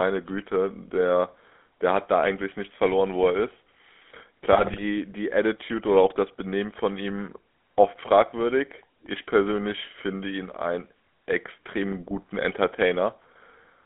meine Güte, der, der hat da eigentlich nichts verloren, wo er ist. Klar, die, die Attitude oder auch das Benehmen von ihm oft fragwürdig. Ich persönlich finde ihn einen extrem guten Entertainer.